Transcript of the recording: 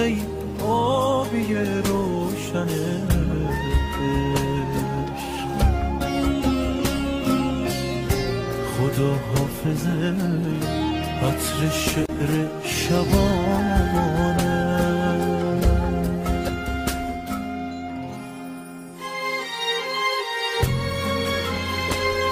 ای آبی روشنه خدا حافظه عطر شعر شبان